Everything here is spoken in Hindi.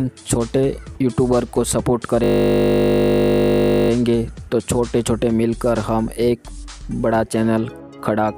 छोटे यूट्यूबर को सपोर्ट करेंगे तो छोटे छोटे मिलकर हम एक बड़ा चैनल खड़ा